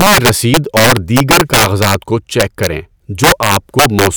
رسید اور دیگر کاغذات کو چیک کریں جو آپ کو